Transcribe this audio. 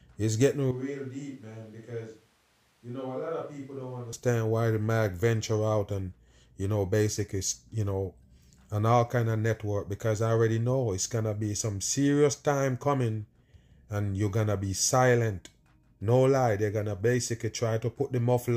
it's getting real deep, man. Because you know a lot of people don't understand why the mag venture out and you know basically you know and all kind of network because I already know it's gonna be some serious time coming and you're gonna be silent. No lie, they're gonna basically try to put the muffler